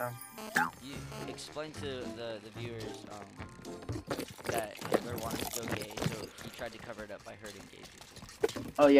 now? You explain to the the viewers um that Hitler wanted to go gay, so he tried to cover it up by hurting gay people. Oh yeah,